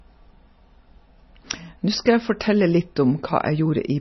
Nu skal jeg fortelle litt om hva jeg gjorde i